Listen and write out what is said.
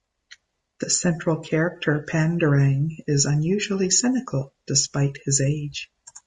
The central character, Pandurang is unusually cynical despite his age.